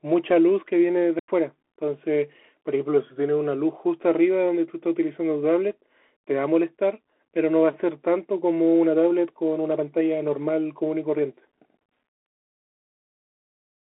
mucha luz que viene desde fuera. Entonces, por ejemplo, si tienes una luz justo arriba de donde tú estás utilizando tu tablet, te va a molestar, pero no va a ser tanto como una tablet con una pantalla normal, común y corriente.